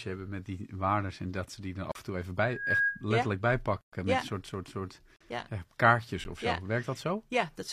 hebben met die waardes en dat ze die dan af en toe even bij, echt letterlijk bijpakken met een soort, soort, soort eh, kaartjes of zo. Werkt dat zo? Ja, dat,